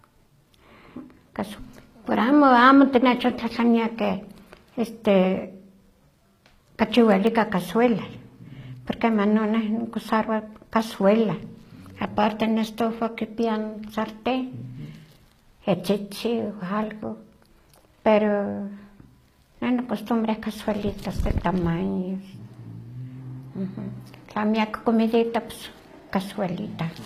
pero amo amo tinechontlahtlania ke este kachi welik ka cazuela, porque manon neh nikusarowa cazuela, aparte noestufa kipia sartén etzitzin o algo, pero neh nocostumbre cazuelitas de tamaños, tla miak comidita pues cazuelita